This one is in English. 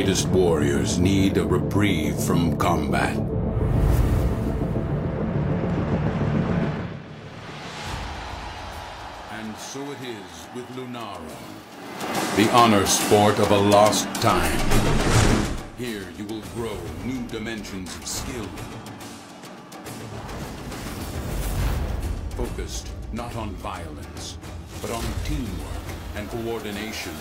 greatest warriors need a reprieve from combat. And so it is with Lunaro, the honor sport of a lost time. Here you will grow new dimensions of skill. Focused not on violence, but on teamwork and coordination.